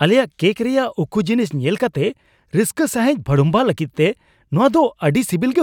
ᱟᱞᱮᱭᱟᱜ ᱠᱮᱠ ᱨᱮᱭᱟᱜ ᱩᱠᱩ ᱡᱤᱱᱤᱥ ᱧᱮᱞ ᱠᱟᱛᱮ ᱨᱟᱹᱥᱠᱟᱹ ᱥᱟᱹᱦᱤᱡ ᱵᱷᱟᱹᱲᱩᱢᱵᱷᱟᱜᱚᱜ ᱞᱟᱹᱜᱤᱫᱛᱮ, ᱱᱚᱶᱟ ᱫᱚ ᱟᱹᱰᱤ ᱥᱤᱵᱤᱞ ᱜᱮ